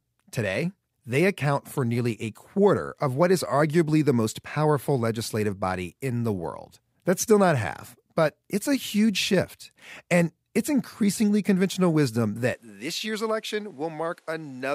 Today, they account for nearly a quarter of what is arguably the most powerful legislative body in the world. That's still not half, but it's a huge shift. And it's increasingly conventional wisdom that this year's election will mark another